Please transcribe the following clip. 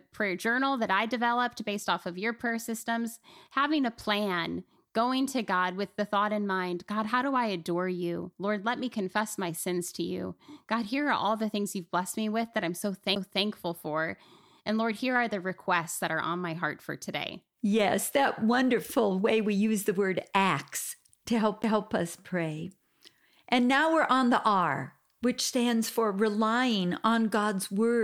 prayer journal that I developed based off of your prayer systems, having a plan, going to God with the thought in mind God, how do I adore you? Lord, let me confess my sins to you. God, here are all the things you've blessed me with that I'm so thankful for. And Lord, here are the requests that are on my heart for today. Yes, that wonderful way we use the word acts to help us pray. And now we're on the R, which stands for relying on God's word,